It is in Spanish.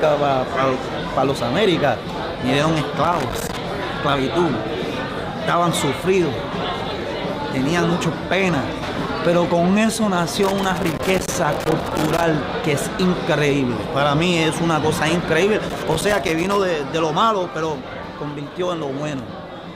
para los Américas, eran esclavos, esclavitud, estaban sufridos, tenían muchas pena, pero con eso nació una riqueza cultural que es increíble. Para mí es una cosa increíble, o sea que vino de, de lo malo, pero convirtió en lo bueno